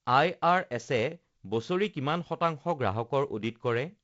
আইআৰএছে বছৰি কিমান শতাংশ গ্ৰাহকৰ অডিট কৰে?